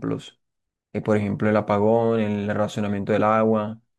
eh, por ejemplo, el apagón, el racionamiento del agua,